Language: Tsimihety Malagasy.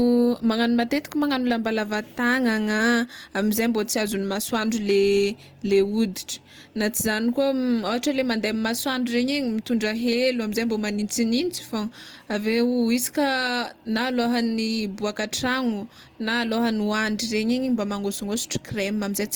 magnagno matetiky magnagno lamba lava tagnagna amizay mba tsy azon'ny masoandro le hoditra, na tsy zany koa ôhatra le mande masoandry regny igny mitondra helo amizay mba magnintsignintsy fôgna aveo isaka na alohan'ny hiboaka antragno na alohan'ny hoandro regny igny mba magnosognosotry crema amizay mba